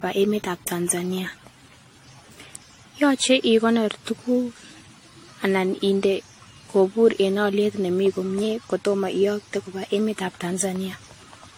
emetab Tanzania. Yoche ikonor tuguk anan kobur en oliet nemi komie kotomo iyokte koba emetab Tanzania.